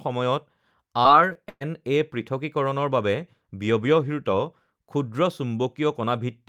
সময়ত R N A পৃথকীকৰণৰ বাবে ব্যৱহৃত ক্ষূদ্ৰ চুম্বকীয় কণা ভিত্তিক